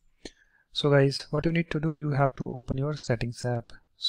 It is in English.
So guys, what you need to do, you have to open your settings app. So